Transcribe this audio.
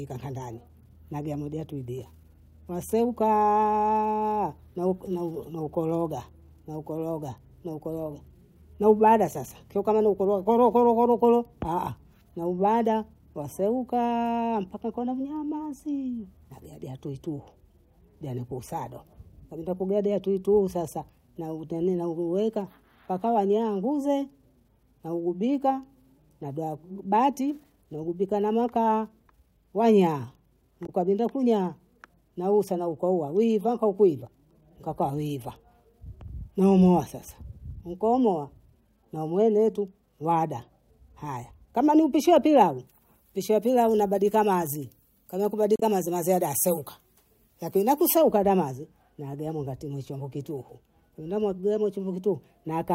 kandani, nagea mudea tudia, waserukaa, naukoroga naukoroga naukoroga, naubwada sasa kio kama naukoroga koro koro koro naubwada, waserukaa mpaka ukawa unamwia mazii nagagia tuitu, kuja nikusado, kajya na tugagya tuitui sasa nanguruweka akawanyaa nguze, angubika, nagaa bati, nangubika na makaa wanyaa, mkabinda kunyaa na usa na ukaua wiva ko kuiva, kaka wiva, nomoa sasa, nkonoa na mng'ane wetu rada. kama ni upishi wa pilau, pishi wa pilau unabasilika mazi, kama kubadilika mazi nazia daseuka, na pia nakusekwa damazi, nagieamo nate mwishombo kitupu, unonanagiane ni chombo kitupu, nakaanga